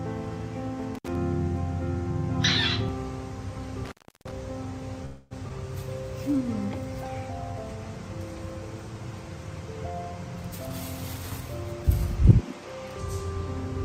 Hmm.